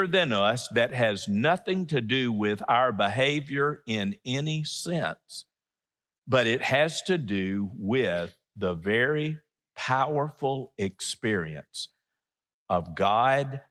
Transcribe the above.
than us, that has nothing to do with our behavior in any sense, but it has to do with the very powerful experience of God